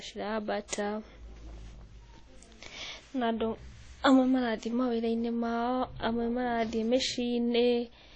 cirambata na andũ amwe marathiĩ mawĩra-inĩ mao, amwe marathiĩ mĩciĩ-inĩ.